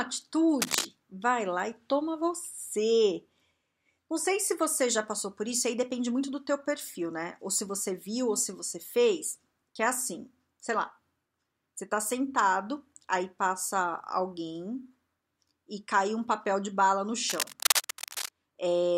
atitude, vai lá e toma você. Não sei se você já passou por isso, aí depende muito do teu perfil, né? Ou se você viu ou se você fez, que é assim, sei lá. Você tá sentado, aí passa alguém e cai um papel de bala no chão. É,